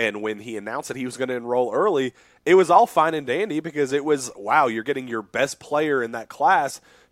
And when he announced that he was going to enroll early, it was all fine and dandy because it was wow, you're getting your best player in that class